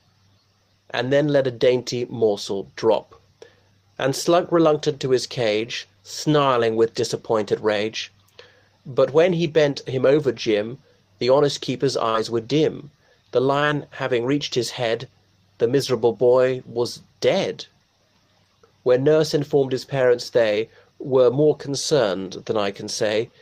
and then let a dainty morsel drop and slunk reluctant to his cage, snarling with disappointed rage. But when he bent him over Jim, the honest keeper's eyes were dim. The lion having reached his head, the miserable boy was dead. When nurse informed his parents they were more concerned than I can say,